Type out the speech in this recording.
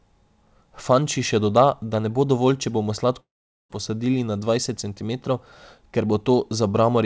Fanči še doda, da ne bo dovolj, če bomo sladko posadili na dvajset centimetrov, ker bo to za bramorje